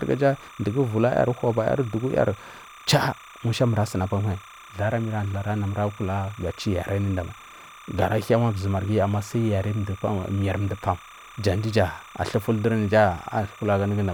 gargaja ndugu vula yar uhubayar ubduguyar char mushar mur asumibamal albaramur alarakula ga chu yari anudamai garahiya wa zurmarghi ma sai yari mdu miyar mdu pam janduza ahufal duri aiyi kuha du nugu damai